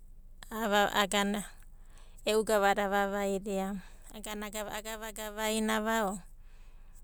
hesitaiton e'u gavada avavaidia va agana agavagava ainiava o